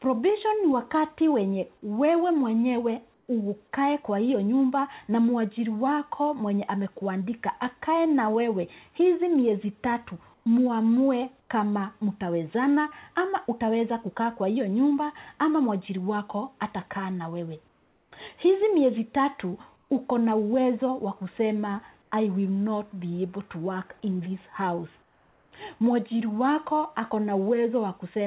Probation ni wakati wenye wewe mwenyewe ukae kwa hiyo nyumba na mwajiri wako mwenye amekuandika akae na wewe hizi miezi tatu muamue kama mtawezana ama utaweza kukaa kwa hiyo nyumba ama mwajiri wako atakaa na wewe hizi miezi tatu uko na uwezo wa kusema i will not be able to work in this house mwajiri wako ako na uwezo wa kusema